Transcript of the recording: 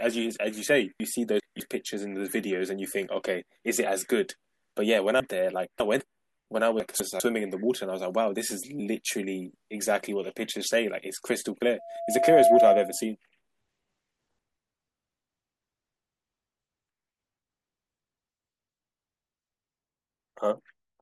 as you as you say, you see those pictures and those videos, and you think, okay, is it as good? But yeah, when I went there, like when I was like swimming in the water, and I was like, wow, this is literally exactly what the pictures say. Like it's crystal clear. It's the clearest water I've ever seen. Huh?